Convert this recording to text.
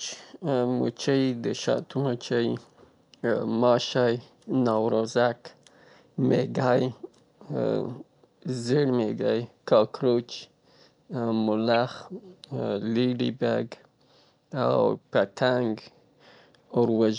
مچۍ، ماشی، د شاتو مچۍ، نوروزک، میږی، کاکروچ، ملخ، بیټل، لیډی بګ یا فالبینکه، پټنګ یا شاهپرک، ا